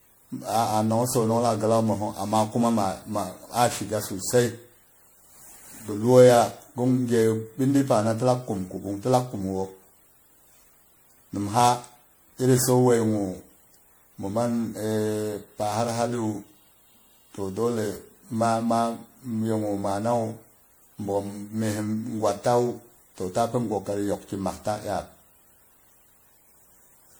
a'a nongsonong laghai ghilak mosong. Ama kuma ma a shiga susai. Ghi loiya ndung ghe bindii pangna tilak kum wook nimha iri sou weigu min mang pahar haliwu, toh dole magu maa nawu, bogghom mye gwatawu toh ta pini kokari makta iyak